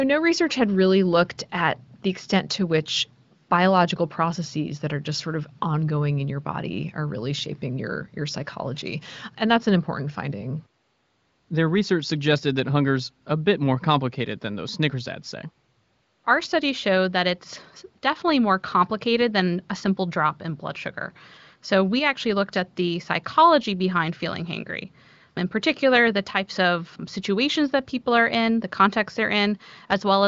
no research had really looked at the extent to which biological processes that are just sort of ongoing in your body are really shaping your your psychology. And that's an important finding. Their research suggested that hunger's a bit more complicated than those Snickers ads say. Our study showed that it's definitely more complicated than a simple drop in blood sugar. So we actually looked at the psychology behind feeling hangry in particular, the types of situations that people are in, the context they're in, as well